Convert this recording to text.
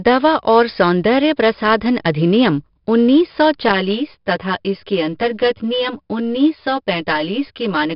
दवा और सौंदर्य प्रसाधन अधिनियम, उन्नीस सौ चालीस तथा इसके अंतर्गत नियम उन्नीस सौ पैंतालीस के मानकों